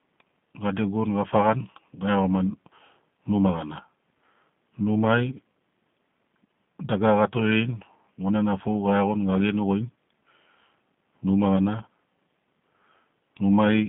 ga degoni ga fagani ga iagomani numa gana. Numai dagara ga torerini monana fou ga iagoni ga genogoini numa gana. Numai